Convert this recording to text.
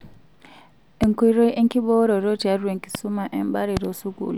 Enkoitoi enkibooroto tiatua enkisuma embaare toosukuulini.